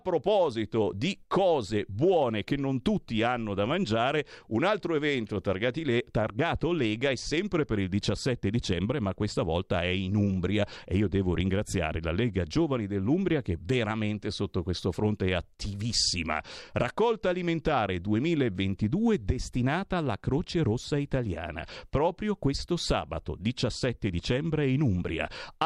proposito di cose buone che non tutti hanno da mangiare, un altro evento le- targato Lega è sempre per il 17 dicembre, ma questa volta è in Umbria e io devo ringraziare la Lega Giovani dell'Umbria che veramente sotto questo fronte è attivissima. Raccolta alimentare 2022 destinata alla Croce Rossa italiana proprio questo sabato 17 dicembre in Umbria. A